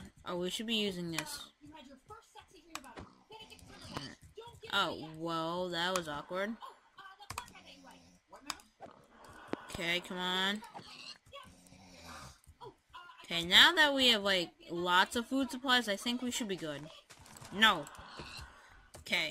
Oh, we should be using this. Oh, well, that was awkward. Okay, come on. Okay, now that we have, like, lots of food supplies, I think we should be good. No. Okay,